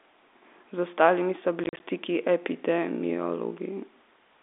Z ostalimi so bili v stiku epidemiologi.